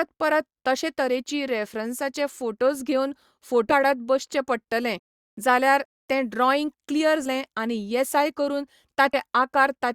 परत तशे तरेची रेफ्रंसाचे फोटोज घेवन फोटो काडत बसचे पडटलें, जाल्यार तें ड्रॉइंग क्लियर जातलें आनी येसाय करून ताचे आकार